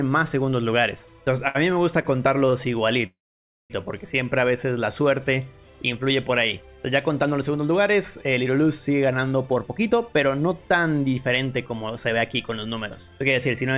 más segundos lugares. Entonces, a mí me gusta contarlos igualito, porque siempre a veces la suerte influye por ahí. ya contando los segundos lugares, el eh, Luz sigue ganando por poquito, pero no tan diferente como se ve aquí con los números. quiere decir, simplemente